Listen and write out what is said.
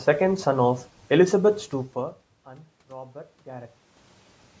second son of Elizabeth Stouffer and Robert Garrett.